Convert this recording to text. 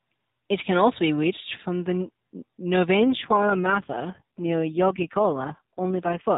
It can also be reached from Nirvaneshwara Matha near Yogikolla, only by foot.